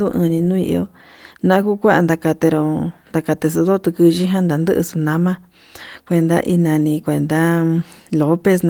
uni no'o ihó nakuu kuan ndakatenró takachendo kutichin yanda ndanduxu nama kuenta hi nani kuenta lopez